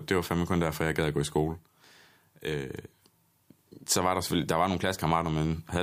det var fandme kun derfor, jeg gad at gå i skole. Øh, så var der selvfølgelig, der var nogle klassekammerater, men havde